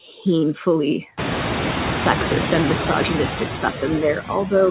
painfully sexist and misogynistic stuff in there, although